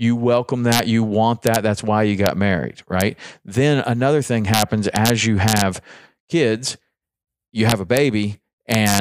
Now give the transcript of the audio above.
you welcome that, you want that, that's why you got married, right? Then another thing happens as you have kids, you have a baby, and